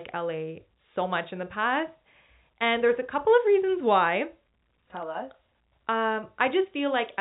LA so much in the past. And there's a couple of reasons why. Tell us. Um, I just feel like